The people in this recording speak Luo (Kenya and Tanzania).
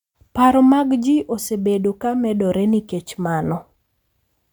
Paro mag ji osebedo ka medore nikech mano,